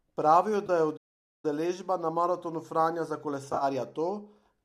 Pravijo, da je udeležba na Maratonu Franja za kolesarja to,